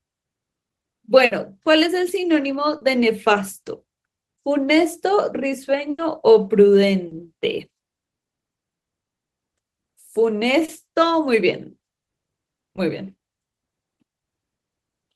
bueno, ¿cuál es el sinónimo de nefasto? ¿Funesto, risueño o prudente? Funesto, muy bien, muy bien.